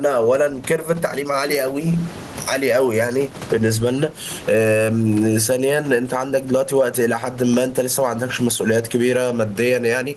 لنا اولا كيرف التعليم عالي قوي عالي قوي يعني بالنسبه لنا أم، ثانيا انت عندك دلوقتي وقت الى حد ما انت لسه ما عندكش مسؤوليات كبيره ماديا يعني